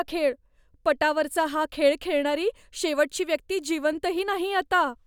खेळ. पटावरचा हा खेळ खेळणारी शेवटची व्यक्ती जिवंतही नाही आता.